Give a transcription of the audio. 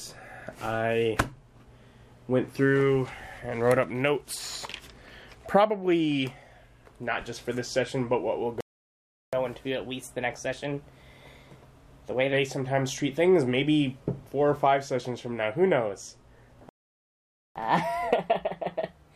I went through and wrote up notes probably not just for this session, but what will go into at least the next session. The way they sometimes treat things, maybe four or five sessions from now, who knows? Uh,